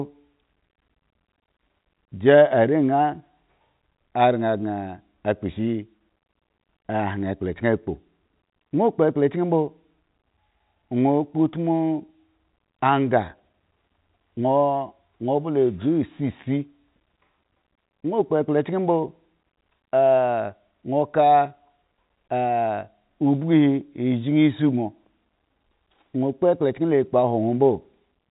ji are nga aran ghre gan kpo shi a hwan akplo chen akpo wa kpo akpla chen ombo, won kpo utmu anga won balo dzu sisi won kpo akpla chan mbo obon ba zhin isi gon won kpo akapla chen lakpo hwo wonmbo